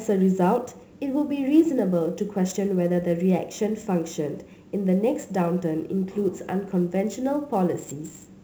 a result it would be reasonable to question whether the reaction function in the next downturn includes unconventional policies